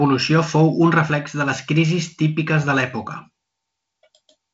evolució fou un reflex de les crisis típiques de l'època.